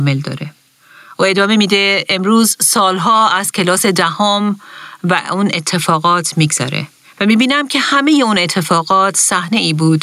داره. و ادامه میده امروز سالها از کلاس دهم و اون اتفاقات میگذره و میبینم که همه اون اتفاقات صحنه ای بود